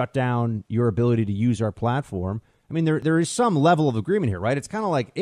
down your ability to use our platform? I mean, there, there is some level of agreement here, right? It's kind of like,